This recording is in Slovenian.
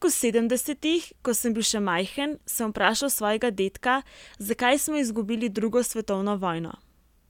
sedemdesetih, ko sem bil še majhen, sem vprašal svojega dedka, zakaj smo izgubili drugo svetovno vojno.